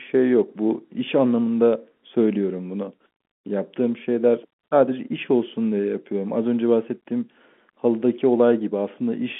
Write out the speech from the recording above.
şey yok. Bu iş anlamında söylüyorum bunu. Yaptığım şeyler sadece iş olsun diye yapıyorum. Az önce bahsettiğim halıdaki olay gibi aslında iş